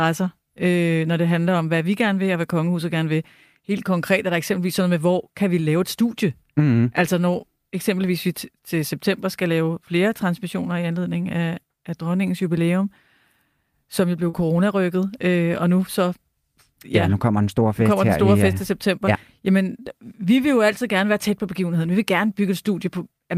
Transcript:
interesser, øh, når det handler om, hvad vi gerne vil, og hvad kongehuset gerne vil. Helt konkret er der eksempelvis sådan med, hvor kan vi lave et studie? Mm. Altså når eksempelvis vi til september skal lave flere transmissioner i anledning af, af dronningens jubilæum, øh, som jo blev coronarykket, øh, og nu så ja, ja, nu kommer en stor fest kommer den store her i, fest i september. Ja. Jamen, vi vil jo altid gerne være tæt på begivenheden. Vi vil gerne bygge et studie på